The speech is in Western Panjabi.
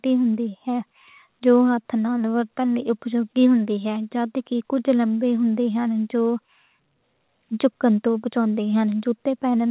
ہوندی ہے جو ہاتھ نال ورتن آسان ہوندی ہے۔ جا دے کہ کجھ لمبے ہوندے نیں۔ جو کِن توں پِچھوں دیے جوتے پہنن